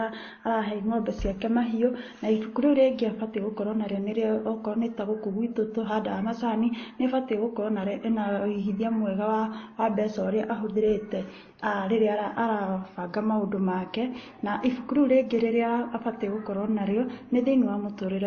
arahe ng'ombe ciake mahiũ. Na ibuku rĩu rĩngĩ abatiĩ gũkorwo narĩo okorwo nĩ ta guku gwitũ tũhandaga macani, nĩ abatiĩ gũkorwo na wigithia mwega wa mbeca ũrĩa ahũthĩrĩte rĩrĩa arabanga maundũ make. Na ibuku rĩu rĩngĩ abatiĩ gũkorwo narĩo nĩ thiinĩ wa mũturĩre